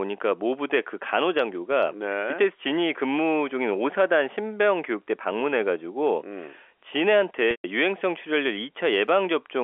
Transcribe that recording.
보니까 모 부대 그 간호장교가 네. b t 진이 근무 중인 오사단 신병 교육대 방문해가지고 음. 진해한테 유행성 출혈열 2차 예방 접종을